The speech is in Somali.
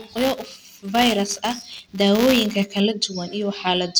fayras ah, daawooyin kala duwan, iyo xaalado